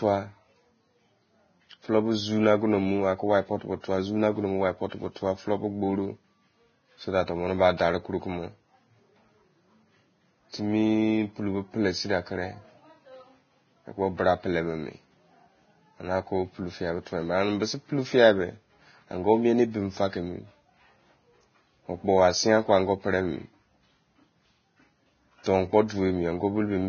fua fior bai gbro fino flor brein